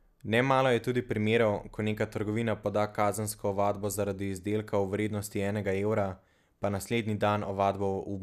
Nemalo je tudi primerov, ko neka trgovina poda kazensko ovadbo zaradi izdelka v vrednosti enega evra, pa naslednji dan ovadbo